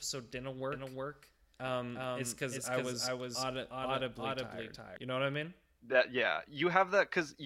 episode didn't work um, is because I was aud- audibly tired. You know what I mean? that yeah you have that because